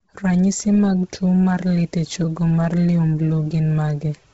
Ranyisi mag tuo mar lit e chogo mar liumblu gin mage?